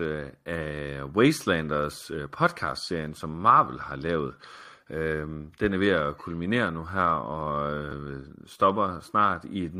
af Wastelanders øh, podcast-serien, som Marvel har lavet. Øh, den er ved at kulminere nu her, og øh, stopper snart i et